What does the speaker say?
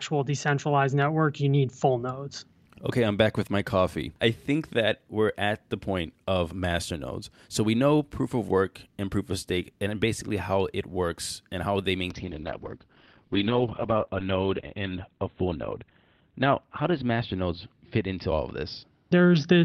actual decentralized network you need full nodes Okay, I'm back with my coffee. I think that we're at the point of masternodes. So we know proof of work and proof of stake and basically how it works and how they maintain a network. We know about a node and a full node. Now, how does masternodes fit into all of this? there's